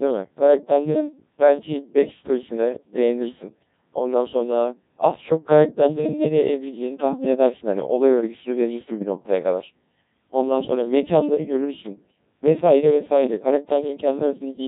değil mi? Karakterlerin belki backstory'sine değinirsin. Ondan sonra az çok karakterlerin nereye evrileceğini tahmin edersin. Hani olay örgüsünü verirsin bir noktaya kadar. Ondan sonra mekanları görürsün. Vesaire vesaire. Karakterlerin kendi arasındaki